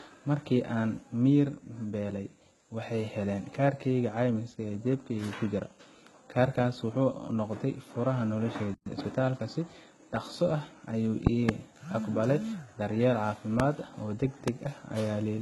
Markii aan miyir beelay, waxay heleen kaarkeygii caymiska ee jeebkayga ku jiray. Kaarkaas yar wuxuu noqday furaha noloshayda. Isbitaalka si dhakhso ah ayuu ii aqbalay, daryeel caafimaad oo deg deg ah ayaa la